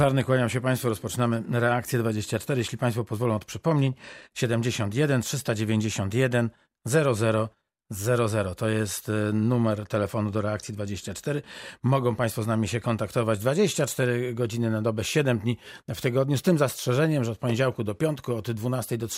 Oszarny, kłaniam się Państwu. Rozpoczynamy reakcję 24. Jeśli Państwo pozwolą od przypomnień, 71 391 00 00. To jest y, numer telefonu do reakcji 24. Mogą Państwo z nami się kontaktować 24 godziny na dobę, 7 dni w tygodniu, z tym zastrzeżeniem, że od poniedziałku do piątku od 12 do